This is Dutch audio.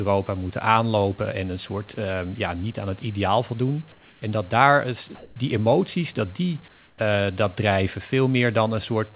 moeten aanlopen en een soort ehm, ja, niet aan het ideaal voldoen. En dat daar die emoties, dat die eh, dat drijven, veel meer dan een soort